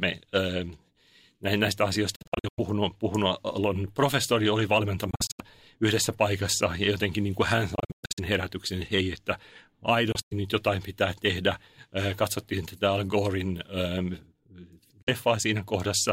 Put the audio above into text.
näistä asioista paljon puhunut, puhunut professori oli valmentamassa yhdessä paikassa ja jotenkin niin kuin hän sai mulle sen herätyksen, että hei, että aidosti nyt jotain pitää tehdä. Äh, katsottiin tätä Al Gorin ähm, leffaa siinä kohdassa